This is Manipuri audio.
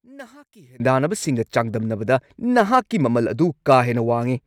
ꯅꯍꯥꯛꯀꯤ ꯍꯦꯟꯗꯥꯟꯅꯕꯁꯤꯡꯒ ꯆꯥꯡꯗꯝꯅꯕꯗ ꯅꯍꯥꯛꯀꯤ ꯃꯃꯜ ꯑꯗꯨ ꯀꯥ ꯍꯦꯟꯅ ꯋꯥꯡꯉꯤ꯫